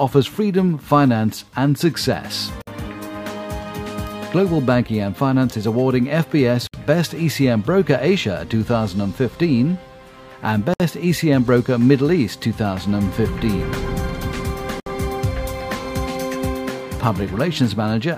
offers freedom, finance, and success. Global Banking and Finance is awarding FBS Best ECN Broker Asia 2015 and Best ECN Broker Middle East 2015. Public Relations Manager